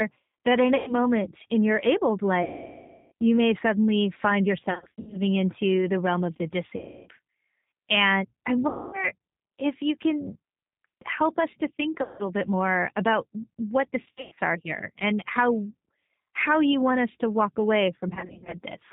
that in moment in your abled life, you may suddenly find yourself moving into the realm of the disabled. And I wonder if you can help us to think a bit more about what the stakes are here and how how you want us to walk away from having read this